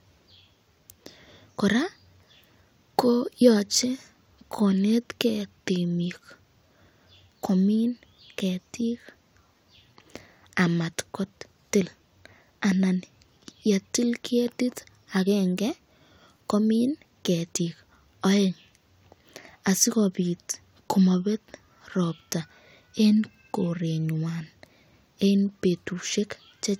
kora koyoche konetkei temik komin ketik amatkotil anan ye til ketit agenge komin ketik oeng. Asikobit komatkobet ropta en korenywan en betusiek che